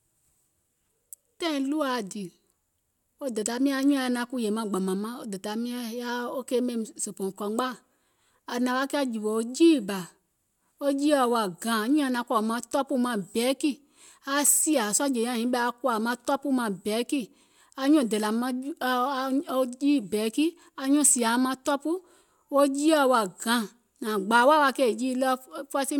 Tàìŋ ɗùȧa dìì wo dèda miɔ̀ŋ anyùʋŋ nyaŋ yaȧ naȧŋ kùwùè maŋ gbȧmȧŋ maŋ, wo dèda miɔ̀ŋ yaȧ wo keemeim zòòbɔ̀ɔ̀ŋ kɔ̀ùmgbaȧ, ȧŋ naŋ wa kiȧ jìwè wo jiì bȧ, wo jiìɔ wa gȧŋ, anyùùŋ naŋ kɔ̀ maŋ tɔpù maŋ bɛɛkì aaŋ sìȧ aŋ sɔìjè nyaŋ nyiŋ ɓɛɛ aŋ kòȧ maŋ tɔpù maŋ bɛɛkì, anyuùŋ dèlȧ wo jiì bɛɛkì, anyuùŋ sìauŋ maŋ tɔpù, wo jiìɔ wa gȧŋ nȧȧŋ gbȧ woȧ wa kèè jiì fɔsì